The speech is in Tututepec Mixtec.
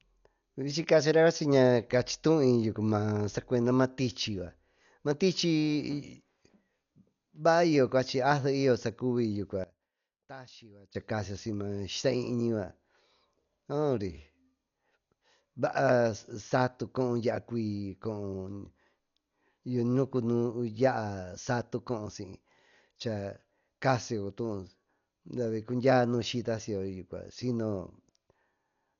Vichy cachyra na cachiytuúy maa sacuenda maá tichy yucua maatichy yucua asee yyo saa cuby yaa tashy cha casy yo shyta iñi noombre vaá satu siy ya cuiy coho ñuku yaa satu cundya nusyta sino ma